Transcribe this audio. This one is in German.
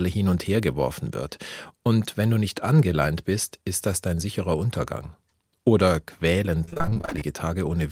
hin und her geworfen wird. Und wenn du nicht angeleint bist, ist das dein sicherer Untergang. Oder quälend langweilige Tage ohne